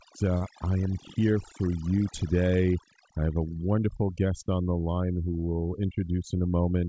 But uh, I am here for you today I have a wonderful guest on the line who will introduce in a moment.